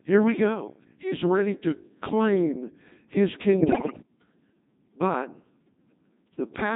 here we go. He's ready to claim his kingdom. But the